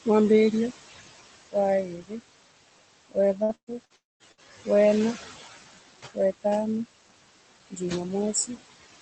Mwambirio, gwaiiri, awa ithatu, gwa ina awa itano, jumamosi,